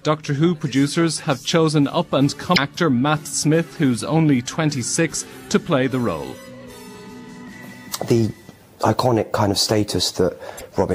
Doctor Who producers have chosen up and coming actor Matt Smith, who's only 26, to play the role. The iconic kind of status that Robin